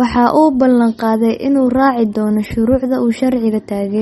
Waxa uu ballan qaaday in uu raaci doono shuruucda uu sharciga